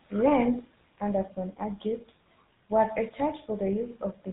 Rent, Anderson argued, was a charge for the use of the